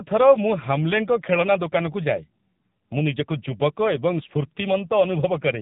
ଥର ମୁଁ ହାମ୍ଲେଙ୍କ ଖେଳନା ଦୋକାନକୁ ଯାଏ, ମୁଁ ନିଜକୁ ଯୁବକ ଏବଂ ସ୍ଫୁର୍ତ୍ତିମନ୍ତ ଅନୁଭବ କରେ!